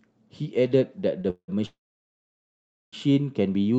he added that the machine can be used